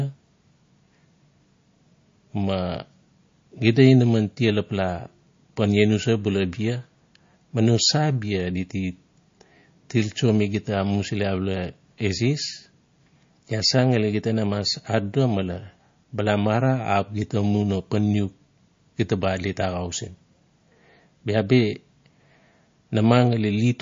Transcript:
ma xida inaman tia lapala pan lenusa ma no se bia di ti tilsa mi gita amusili abala eses iaa san ngali na mas adodo male bala mara axap xida mu no pananiu gita ba det axau sin. Bia bi namang ngali li